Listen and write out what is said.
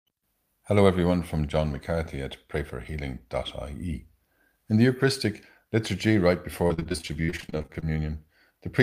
Hello, everyone, from John McCarthy at prayforhealing.ie. In the Eucharistic liturgy, right before the distribution of communion, the